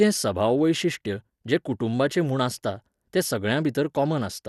जें सभाव वैशिश्ट्य, जें कुटूंबाचें म्हूण आसता, तें सगळ्यांभितर कॉमन आसता